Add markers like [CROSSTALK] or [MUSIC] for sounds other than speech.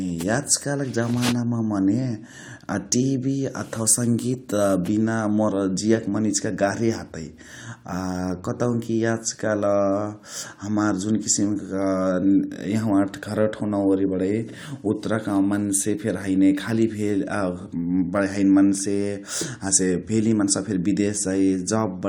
याजकालक जमानामा मने टिभी अथवा संगीत बिना मोर जियके मने इचिका गार्हे हतइ। कतउ कि याजकाल हमार जुन किसिमक यहवा घरवा ठउनावा वरी बाइ उतुरक मन्से फेरि हैनो खाली खाली भेल [HESITATION] हैन मन्से । हसे भेली मन्सावा फेरि विदेश जाइ । जब